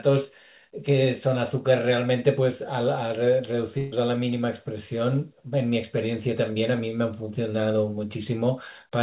hidratos que son azúcar realmente, pues al, al re- reducirlos a la mínima expresión, en mi experiencia también, a mí me han funcionado muchísimo